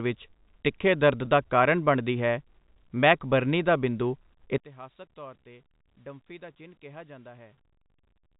ਵਿੱਚ ਤਿੱਖੇ ਦਰਦ ਦਾ ਕਾਰਨ ਬਣਦੀ ਹੈ, ਮੈਕਬਰਨੀ ਦਾ ਬਿੰਦੂ, ਇਤਿਹਾਸਕ ਤੌਰ 'ਤੇ ਡੰਫੀ ਦਾ ਚਿੰਨ੍ਹ ਕਿਹਾ ਜਾਂਦਾ ਹੈ।